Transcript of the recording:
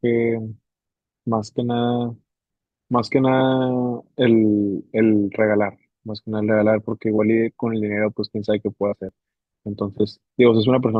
que más que nada. Más que nada el, el regalar, más que nada el regalar, porque igual y con el dinero, pues quién sabe qué puede hacer. Entonces, digo, si es una persona